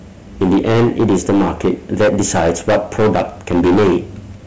in the end it is the market that decides what product can be made